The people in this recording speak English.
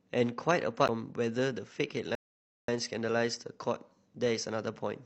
and quite apart from whether the fake headlines scandalise the Court there is another point